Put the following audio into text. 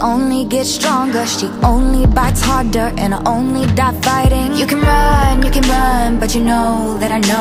only gets stronger, she only bites harder And I only die fighting You can run, you can run But you know that I